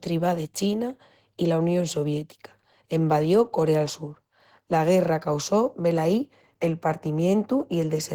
sostribá de China i la Unión Soviética, envadió Corea'l Sul. La guerra causó velaí el partimientu i el